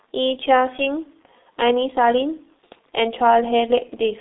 Yee Chia Hsing Aini Salim and Chua Hak Lien Dave